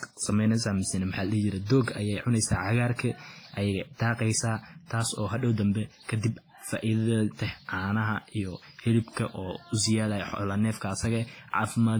sameeneysah, mise mxaa ladehi jeeray doog Aya cuuneysah mise cagarka Aya daaqeysah taaso oo hadaw dambi faaitho teeteh, canaha iyo helibka u ziyathaya xoolaha neefkas asaaga cafimadka